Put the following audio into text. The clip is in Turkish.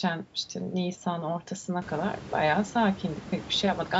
Geçen işte Nisan ortasına kadar bayağı sakindik. Pek bir şey yapmadık.